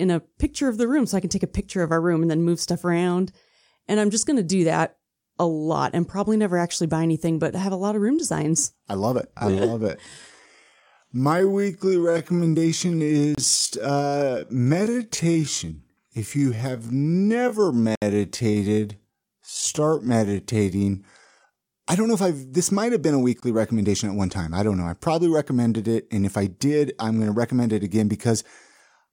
in a picture of the room. So I can take a picture of our room and then move stuff around. And I'm just going to do that a lot and probably never actually buy anything, but have a lot of room designs. I love it. I love it. My weekly recommendation is uh, meditation. If you have never meditated, start meditating. I don't know if I've, this might have been a weekly recommendation at one time. I don't know. I probably recommended it. And if I did, I'm going to recommend it again because